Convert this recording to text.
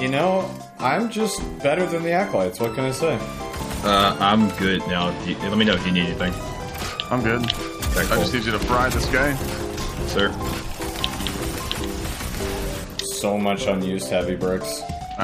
You know, I'm just better than the Acolytes. What can I say? Uh, I'm good now. You, let me know if you need anything. I'm good. Okay, cool. I just need you to fry this guy. Sir. So much unused heavy bricks.